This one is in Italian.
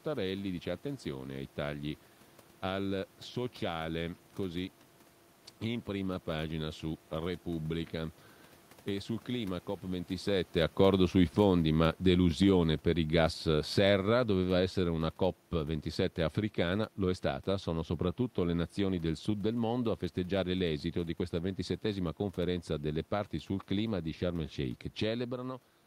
Cottarelli dice attenzione ai tagli al sociale, così in prima pagina su Repubblica. E sul clima COP27, accordo sui fondi, ma delusione per i gas serra, doveva essere una COP27 africana, lo è stata, sono soprattutto le nazioni del sud del mondo a festeggiare l'esito di questa 27 conferenza delle parti sul clima di Sharm el Sheikh. Celebrano